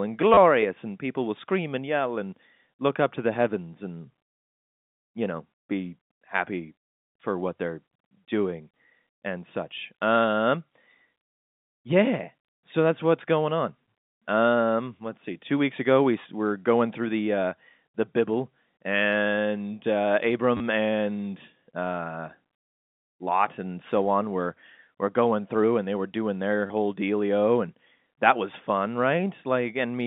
and glorious, and people will scream and yell and look up to the heavens, and you know, be happy for what they're doing and such. Um, yeah. So that's what's going on. Um, let's see. Two weeks ago, we were going through the uh, the Bible, and uh, Abram and uh, Lot and so on were were going through and they were doing their whole dealio and that was fun, right? Like and me